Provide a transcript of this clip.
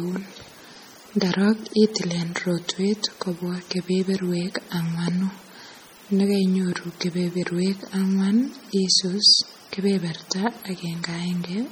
kiun ndarok itilen rotwet kobwa kepeperwek angwanu. Negainyoru kepeperwek angwan, isus kepeperta agengagenge